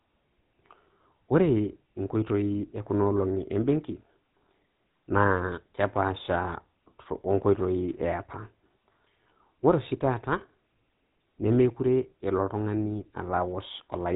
Ore inkoitoi e kuna olong'i embeng'i naa kepaasha o nkoitoi e apa. Ore oshi taata nemekure elo oltung'ani alo aaosh